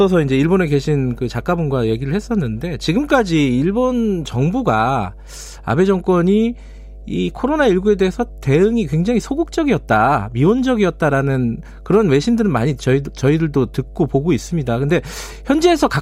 이제 일본에 계신 그 작가분과 얘기를 했었는데 지금까지 일본 정부가 아베 정권이 이 코로나 19에 대해서 대응이 굉장히 소극적이었다, 미온적이었다라는 그런 외신들은 많이 저희 저희들도 듣고 보고 있습니다. 근데 현지에서